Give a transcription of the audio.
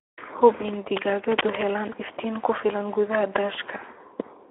Hubi in digaagadu helaan iftiin ku filan gudaha daashka.